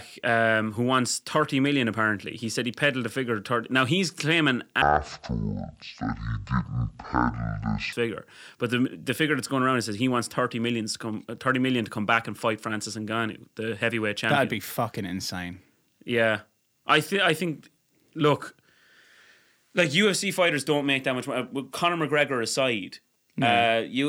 um, who wants thirty million apparently. He said he peddled a figure to thirty. Now he's claiming afterwards that he didn't peddle this figure, but the the figure that's going around says he wants thirty million to come uh, thirty million to come back and fight Francis Ngannou, the heavyweight champion. That'd be fucking insane. Yeah, I think I think look, like UFC fighters don't make that much money. Uh, with Conor McGregor aside uh,